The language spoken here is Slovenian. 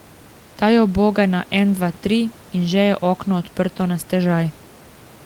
Ta jo uboga na en dva tri, in že je okno odprto na stežaj.